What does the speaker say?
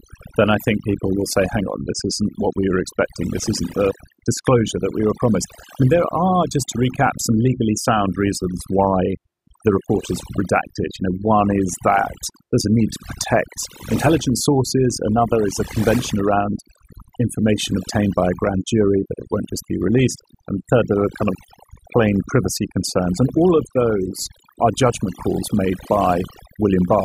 then I think people will say, hang on, this isn't what we were expecting. This isn't the disclosure that we were promised. I mean, there are, just to recap, some legally sound reasons why the report is redacted. You know, one is that there's a need to protect intelligence sources. Another is a convention around information obtained by a grand jury that it won't just be released. And third, there are kind of plain privacy concerns. And all of those are judgment calls made by William Barr.